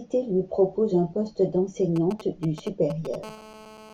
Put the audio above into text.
lui propose un poste d'enseignante du supérieur.